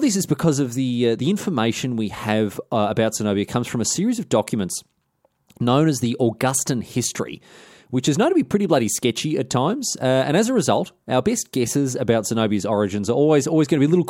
this is because of the uh, the information we have uh, about Zenobia comes from a series of documents known as the Augustan History, which is known to be pretty bloody sketchy at times. Uh, and as a result, our best guesses about Zenobia's origins are always always going to be a little